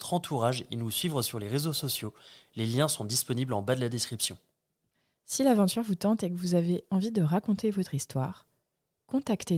votre entourage et nous suivre sur les réseaux sociaux. Les liens sont disponibles en bas de la description. Si l'aventure vous tente et que vous avez envie de raconter votre histoire, contactez-nous